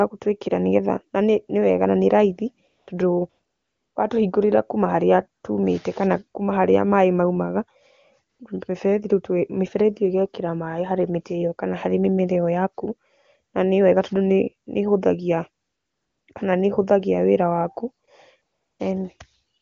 gũtwĩkĩra nĩwega na nĩ raithi tondũ watũhingũrĩra kuuma harĩa tumĩte kana kuma harĩa maĩ maumaga, mĩberethi ĩyo ĩgekĩra maĩ harĩ mĩtĩ ĩyo kana harĩ mĩmera ĩyo yaku, na nĩwega tondũ nĩ ĩhuthagia kana nĩ ĩhũthagia wĩra waku.